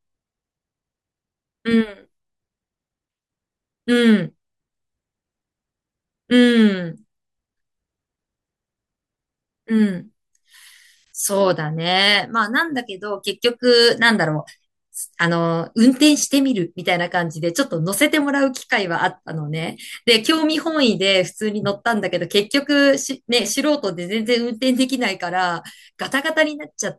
うん。うん。うん。うん。そうだね。まあ、なんだけど、結局、なんだろう。あの、運転してみるみたいな感じで、ちょっと乗せてもらう機会はあったのね。で、興味本位で普通に乗ったんだけど、結局し、ね、素人で全然運転できないから、ガタガタになっちゃっ